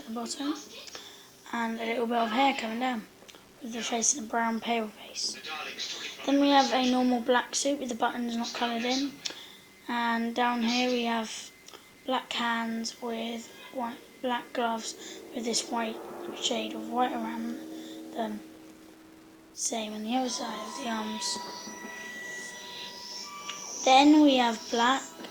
the bottom and a little bit of hair coming down with the face of the brown pale face then we have a normal black suit with the buttons not coloured in and down here we have black hands with white, black gloves with this white shade of white around them. Same on the other side of the arms. Then we have black,